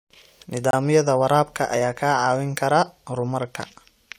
Nidaamyada waraabka ayaa kaa caawin kara horumarka.